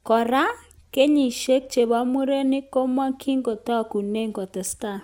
Koraa, kenyishek chepk murenik komeng'is kotakunei kotesoksei